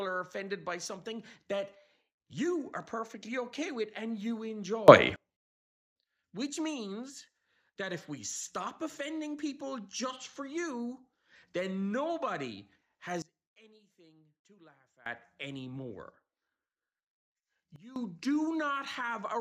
are offended by something that you are perfectly okay with and you enjoy. Which means that if we stop offending people just for you, then nobody has anything to laugh at anymore. You do not have a